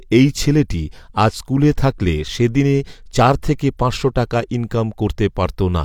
এই ছেলেটি আজ স্কুলে থাকলে সে দিনে চার থেকে পাঁচশো টাকা ইনকাম করতে পারতো না